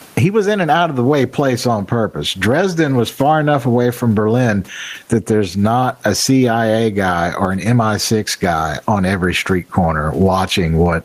He was in an out of the way place on purpose. Dresden was far enough away from Berlin that there's not a CIA guy or an MI6 guy on every street corner watching what